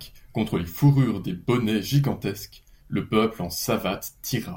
contre les fourrures des bonnets gigantesques, le peuple en savates tira.